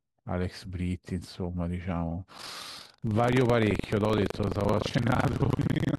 Alex Britti, insomma, diciamo, vario parecchio, l'ho detto, stavo accennato prima.